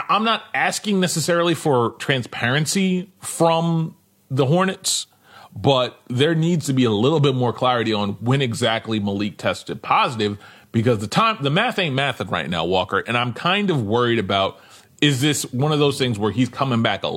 am not asking necessarily for transparency from the Hornets, but there needs to be a little bit more clarity on when exactly Malik tested positive because the time the math ain't mathing right now, Walker, and I'm kind of worried about – is this one of those things where he's coming back a